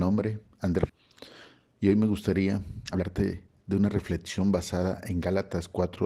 nombre, Andrés Y hoy me gustaría hablarte de una reflexión basada en Gálatas 4